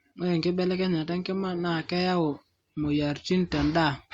ore enkibelekenyata enkima naa keyau imoyiaritin tendaa